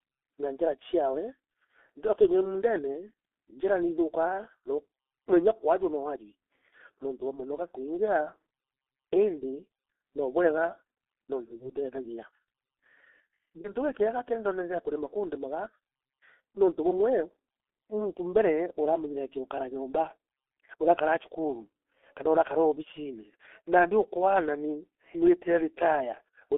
na njau ciawe ndatonya muundene njara nithukaa na kinya kwajua no waaja nontu bwa munoga kwngea iindi no bwaega nontu nwitethagia. Giintu giikiega kiria ndooneree kurina kuu ndimaga nuntu bumwe muntu mbeu uramonyeosetie ukara nyomba urakaraa cukuru kana urakaraa obisine ukuaana ni nwitire ritoya